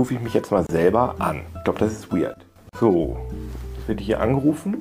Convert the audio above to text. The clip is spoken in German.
rufe ich mich jetzt mal selber an. Ich glaube, das ist weird. So, ich werde hier angerufen.